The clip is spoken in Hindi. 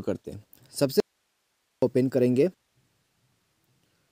करते हैं सबसे ओपन करेंगे